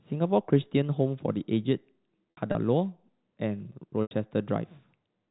Singapore Christian Home for The Aged Kadaloor and Rochester Drive